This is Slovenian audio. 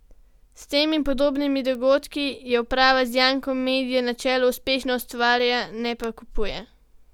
S tem in podobnimi dogodki jo uprava z Jankom Medjo na čelu uspešno ustvarja, ne pa kupuje.